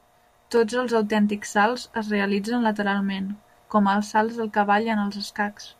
Tots els autèntics salts es realitzen lateralment, com els salts del cavall en els escacs.